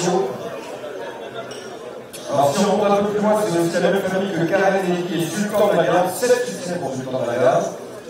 Ajaccio, alors si on remonte un peu plus loin, c'est aussi la même famille que Karen et qui est de la garde, 7 succès pour sultan de la garde.